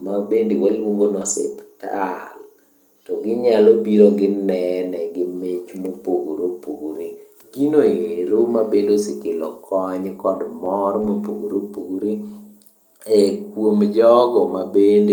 ma bende waluongo ni osiptal. To ginyalo biro ginene gi mich mopogore opogore. Gino ero ma bende osekelo kony kod mor mopogore opogore e kuom jogo ma bende